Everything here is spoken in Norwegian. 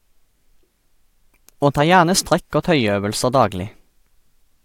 Og ta gjerne strekk- og tøyøvelser daglig.